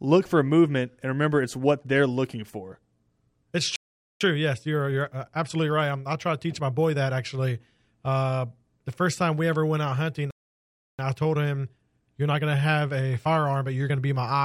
look for movement, and remember it's what they're looking for. It's true. Yes, you're you're uh, absolutely right. I'm, I try to teach my boy that actually. Uh, the first time we ever went out hunting, I told him, "You're not going to have a firearm, but you're going to be my